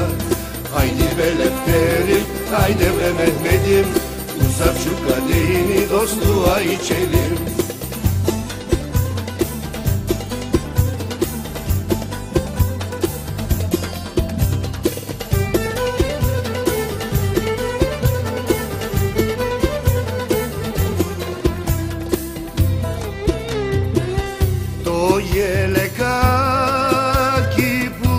Haydi be lefterim Haydi be Mehmet'im Uzat şu kadehini dostluğa içelim γελεκάκι που